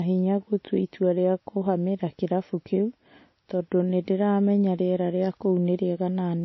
hinya gũtua itua rĩa kũhamĩra kĩrabu kĩu, tondũ nĩ ndĩramenya rĩera rĩa kũu nĩriega naniĩ.